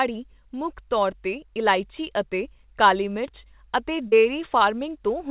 ਮੁੱਖ ਤੌਰ 'ਤੇ ਇਲਾਇਚੀ ਅਤੇ ਕਾਲੀ ਮਿਰਚ ਅਤੇ ਡੇਅਰੀ ਫਾਰਮਿੰਗ ਤੋਂ